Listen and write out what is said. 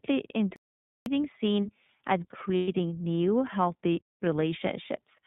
into dating scene and creating new healthy relationships.